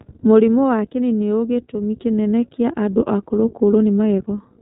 Mũrimũ wa kĩni nĩu gĩtũmi kĩnene kĩa andũ akũrũ kũũrũo nĩ magego.